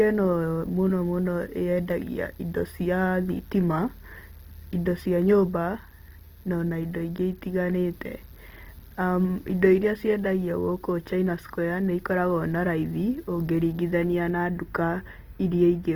ĩno mũno mũno yendagĩa indo cia thitima, indo cia nyumba no ũna indo ĩngĩ ĩtiganĩte. Indo iria ciendagio gũkũ China Square nĩ ĩkoragwo na raithĩ ũngĩringithania na nduka iria ĩngĩ